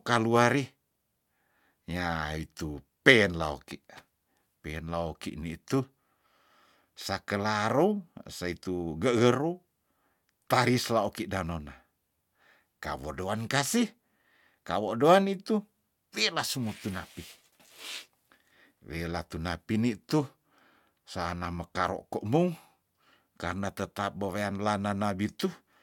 mokaluari nyah itu pelaoki penlaoki nitu sakelarou seitu gegerou tarisla oki danona kawodoan kasih kawo doan itu wielah sumo tunapi welah tunapi nitu sana mekaro komou karna tetap bewean lanena bitu